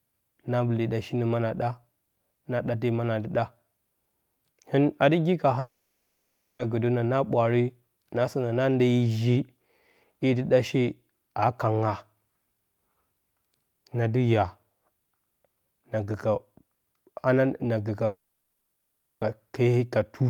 naa wule d0ashe maanə a d0a naa wule d0ate manə a d0a hɨn adi gi ka naa na ɓwaare naasə na naa ndyeyi ji 'ye dɨ d0ashe a kanghaa, naadɨ yaa na gə ka hanaa ka pu ka tuu